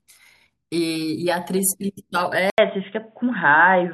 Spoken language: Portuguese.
E, e a atriz principal, é, você fica com raiva,